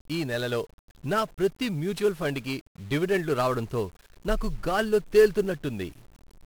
ఈ నెలలో నా ప్రతి మ్యూచువల్ ఫండ్కి డివిడెండ్లు రావడంతో నాకు గాలిలో తేలుతున్నట్టుంది.